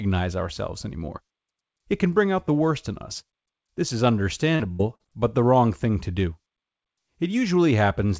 recognize ourselves anymore. It can bring out the worst in us. This is understandable, but the wrong thing to do. It usually happens